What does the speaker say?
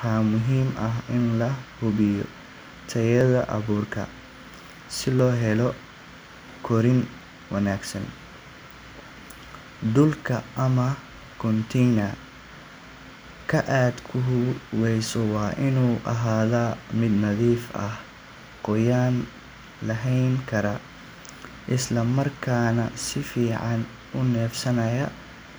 waxaa muhiim ah in la hubiyo tayada abuurka, dulka waa inuu ahaada mid nadiif ah, isla markaana si fican uneefsanayaa,